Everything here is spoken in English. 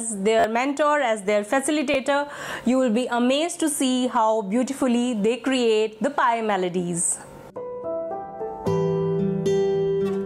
their mentor, as their facilitator, you will be amazed to see how beautifully they create the pi melodies.